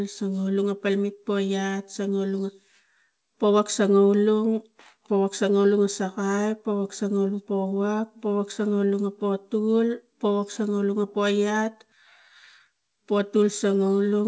sangaulong a palmet poiat, sangaulong a powak, sangaulong powak sangaulong a sakai pawak sangaulong a powat pawak sangaulong a potul powak sangaulong a poiat, potul sangaulong.